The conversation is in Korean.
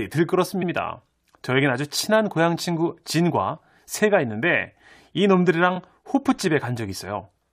들끓었습니다. 저에겐 아주 친한 고향 친구 진과 새가 있는데 이 놈들이랑 호프집에 간 적이 있어요.